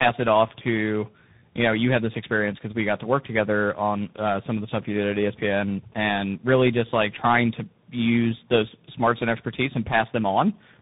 pass it off to you know you had this experience because we got to work together on uh, some of the stuff you did at ESPN and really just like trying to use those smarts and expertise and pass them on,